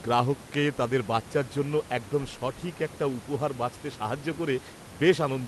গ্রাহককে তাদের বাচ্চার জন্য একদম সঠিক একটা উপহার বাছতে সাহায্য করে বেশ আনন্দ